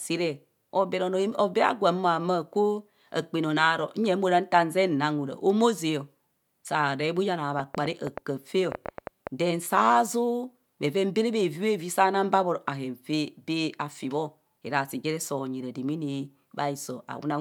sii re bhg noo obee agwo ahumo hamaa kwo akpano onoo aro nyem ora nta zee nang ora homo zaa ọ saa ree bhuyan abha kpa re akaa faa then saa zuu bheven bee ree bhevivi saa nang bee abhoro ahen bee afi bho erasi jere sonyi radamaana biso awuna